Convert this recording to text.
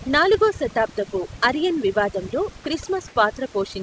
నాలుగో శతాబ్దపు అరియన్ వివాదంలో క్రిస్మస్ పాత్ర